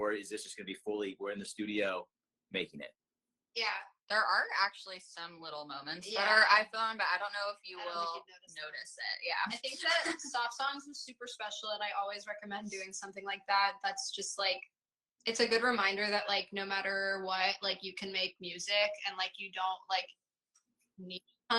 or is this just going to be fully? We're in the studio making it. Yeah, there are actually some little moments yeah. that are iPhone, but I don't know if you will notice, notice it. Yeah, I think that soft songs was super special, and I always recommend doing something like that. That's just like it's a good reminder that like no matter what, like you can make music, and like you don't like need